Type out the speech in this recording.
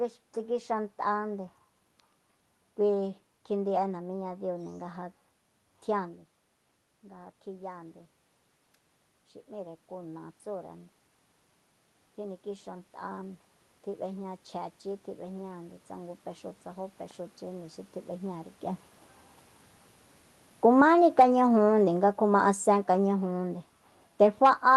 tsikinxant'ande kui kjindi'e namiñadiunde nga ja tjiande nga ja kjiyande xi m'íre kuna tsúrende tjinikixant'ande tjib'ejña chjechi tjib'ejña tsa ngu pexúu tsa jó pexuchi xi tjib'ejñare k'ia kumáni kañujunde nga kjuma'asen kañujunde nde fa'aní